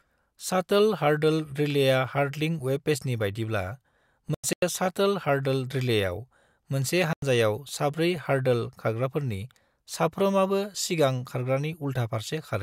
Shuttle hurdle रिलेया हार्डलिं web पेजनि बायदिब्ला: शाटोल हार्डल रिलेयाव, मोनसे हान्जायाव साब्रै हार्डोल खारग्राफोरनि साफ्रोमाबो सिगां खारग्रानि उल्था फारसे खारो।